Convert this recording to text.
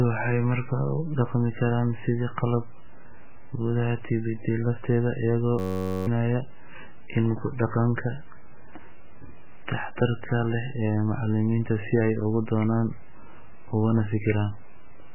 waxay markaa u dhaqmi karaan sidii qalab gudaha TPD lafteeda, iyagoo muujinaya (in) ku dhaqanka waxtarka leh ee macallimiinta si ay uga doodaan ugana fikiraan.